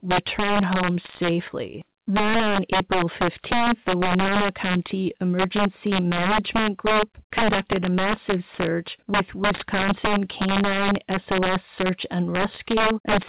return home safely. Then on April 15th, the Winona County Emergency Management Group conducted a massive search with Wisconsin Canine SOS Search and Rescue and